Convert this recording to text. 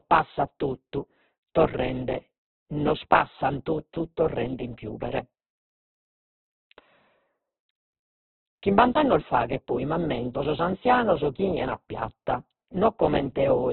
passat totu, torrende nos passan tottu, torrende in piubere. Chimbanta annos faghet, poi, m’ammento sos anzianos chi 'enian a piatta. No comente oe